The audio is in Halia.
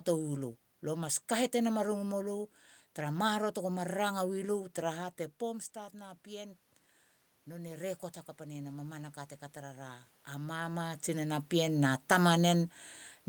kato wilu. lue ma kahhete na mia rungumulu tara maroro te go mar ranga wilu tara lia te form start na pien nonei record hakapela mamanaka te katera ra mama tsinana pien natamanen